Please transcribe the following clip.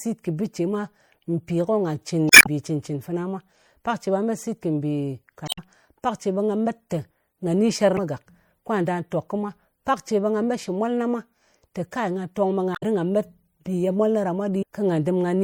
sit kɨ bɨ ce mwa, mpì ko nga cɨn mbì cɨn-cɨn fana mwa. Pak ce ɓe nga met sit kɨ mbì Pak ce ɓe nga met tè nga ni sher mwa gak, kwà nda tòk kɨ mwa. Pak ce ɓe nga met shɨ molna mwa. Te kai nga tong ɓe nga Beri nga met pi molna ɗa mwa ko nga dɨm nga